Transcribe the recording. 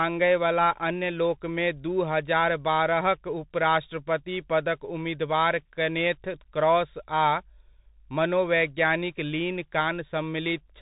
माँगय वला अन्य लोकमे दू हजार बारह'क उपराष्ट्रपति पदक उम्मीदवार केनेथ क्रॉस आ मनोवैज्ञानिक लिन कान सम्मिलित